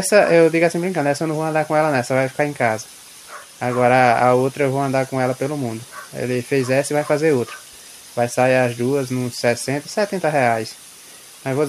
eu digo assim brincando, essa eu não vou andar com ela nessa, vai ficar em casa. Agora a outra eu vou andar com ela pelo mundo. Ele fez essa e vai fazer outra. Vai sair as duas nos 60, 70 reais. Mas vou